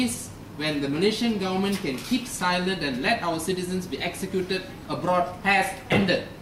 when the Malaysian government can keep silent and let our citizens be executed abroad has ended.